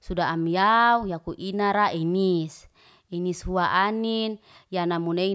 suda amiyaw, yaku inara inis. Inis hua anin, iyana muneina